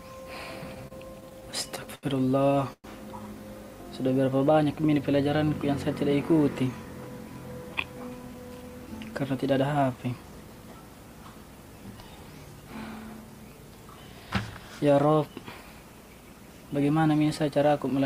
astagfirullah sudah berapa banyak ini pelajaranku yang saya tidak ikuti karena tidak ada HP ya Rob bagaimana ini saya cara aku